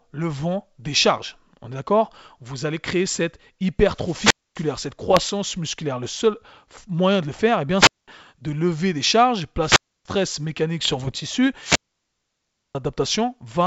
levant des charges. On est d'accord Vous allez créer cette hypertrophie cette croissance musculaire. Le seul moyen de le faire, eh bien, de lever des charges, placer stress mécanique sur vos tissus adaptation, va